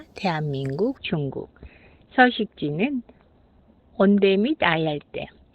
대한민국, 중국, 서식지는 온대 및 아열대,